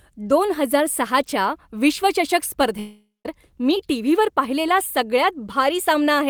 दोन हजार सहाच्या विश्वचषक स्पर्धेनंतर मी टीव्हीवर पाहिलेला सगळ्यात भारी सामना आहे